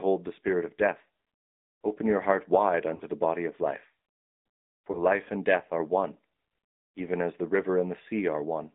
behold the spirit of death, open your heart wide unto the body of life. For life and death are one even as the river and the sea are one.